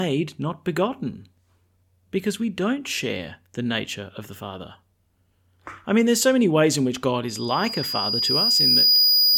made, not begotten, because we don't share the nature of the Father. I mean, there's so many ways in which God is like a father to us in that he